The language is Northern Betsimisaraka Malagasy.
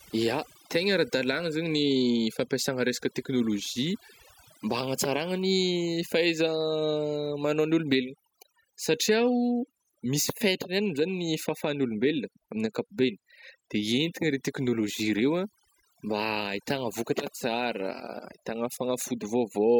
Ya, tegna ara-dalàgna zany ny fampiasagna resaka technologie mba agnatsaragna ny fahaiza manao ny olombelogna, satria o, misy fetragny ihany mo zany ny fahafahagn'ny olombelogna amin'ny akapobeagny de entigna reo technologie reo ah mba ahitagna vokatra tsara ah, ahitagna fagnafody vôovôo